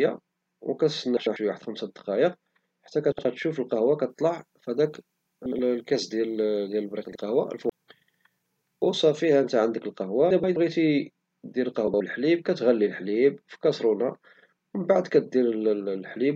وكتستنا واحد شوية، واحد خمسة د دقايق، كتبقى تشوف القهوة كطلع في الكاس ديال البريق د القهوة الفوقاني، وصافي ها انت عندك القهوة وإذا بغيتي ديرها بالحليب كتغلي الحليب في كاسرولة ومن بعد كدير القهوة والحليب